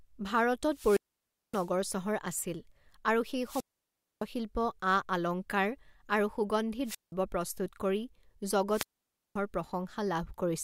ভাৰতত নগৰ চহৰ আছিল আৰু সেই শিল্প আআলংকাৰ আৰু সুগন্ধি দ্ৰব্য প্ৰস্তুত কৰি মানুহৰ প্ৰশংসা লাভ